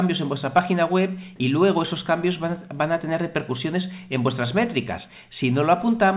cambios en vuestra página web y luego esos cambios van a, tener repercusiones en vuestras métricas. Si no lo apuntamos,